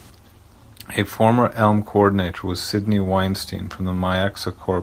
A former Elm Coordinator was Sydney Weinstein from the Myxa